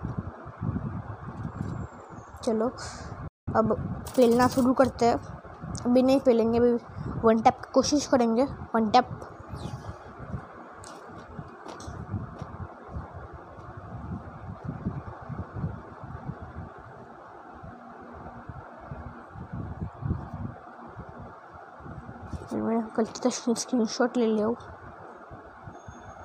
चलो अब पेलना शुरू करते हैं अभी नहीं पेलेंगे अभी वन टैप की कोशिश करेंगे वन टैप मैंने गलती से स्क्रीन शॉट ले लिया